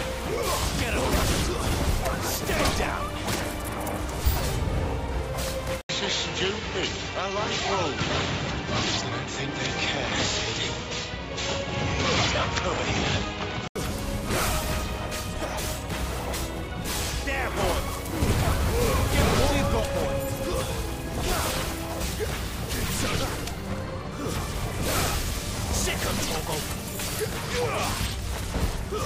Get over Stay down! This is stupid. I like rolling. I don't think they care, Sadie. Over here. There, boy! Get what you've boy! Sick of Torgal!